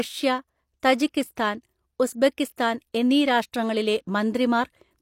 Russia, Tajikistan Uzbekistan എന്നീ രാഷ്ട്രങ്ങളിലെ മന്ത്രിമാർ